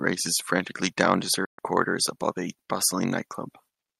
races frantically down deserted corridors above a bustling nightclub.